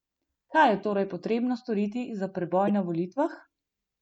Kaj je torej potrebno storiti za preboj na volitvah?